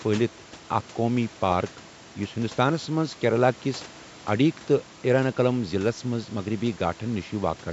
پھہلِتھ اكھ قومی پارك یُس ہنٛدوستانَس مَنٛز کیرلَہ کِس اِڈُكی تہٕ اِیرِناکُلَم ضِلعَس مَنٛز مغربی گھاٹھن نِشہِ واقع